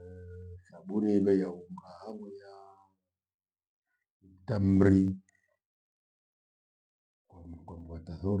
thabuni ile ya unga hamwiaa, utamri kwamb- kwambwata thori